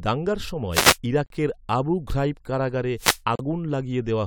দাঙ্গার সময় ইরাকের আবু ঘ্রাইব কারাগারে আগুন লাগিয়ে দেওয়া